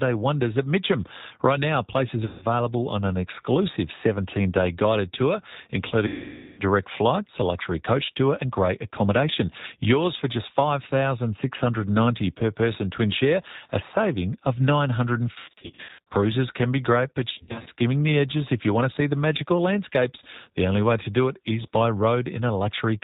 Wonders at Mitcham. Right now, places available on an exclusive 17 day guided tour, including direct flights, a luxury coach tour, and great accommodation. Yours for just 5690 per person twin share, a saving of 950 Cruises can be great, but you're just skimming the edges if you want to see the magical landscapes trips. The only way to do it is by road in a luxury